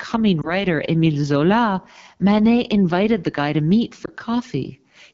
coming writer, Emile Zola, Manet invited the guy to meet for coffee.